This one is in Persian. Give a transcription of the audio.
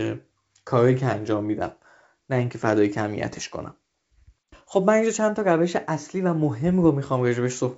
کاری که انجام میدم نه اینکه فدای کمیتش کنم خب من اینجا چند تا روش اصلی و مهم رو میخوام راجبش صحبت